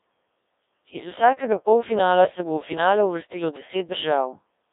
Iz vsakega polfinala se bo v finale uvrstilo deset držav.